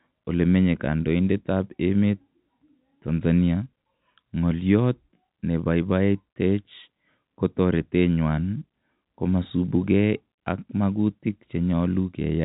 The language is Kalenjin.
, olemenye kandoindet ab emeet, TANZANIA , "ng'olyot nebaibaitech ko toretenywan komasubukee ak makutiik chenyalu keyai.